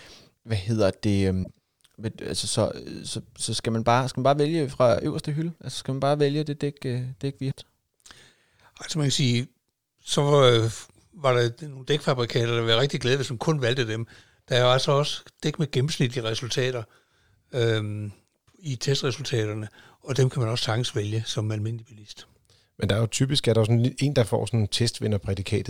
Hvad hedder det? Øhm, altså, så, så, så skal, man bare, skal man bare vælge fra øverste hylde? Altså skal man bare vælge det dæk, øh, dæk vi bedst? Altså man kan sige, så øh, var der nogle dækfabrikater, der var rigtig glade, hvis man kun valgte dem. Der er jo altså også dæk med gennemsnitlige resultater øh, i testresultaterne, og dem kan man også sagtens vælge som almindelig bilist. Men der er jo typisk at der sådan en, der får sådan en testvinderprædikatet